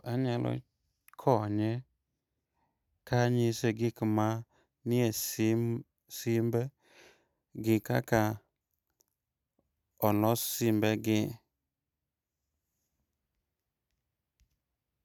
anyalo um konye kanyise gik manie sim simbe gi kaka olos simbegi.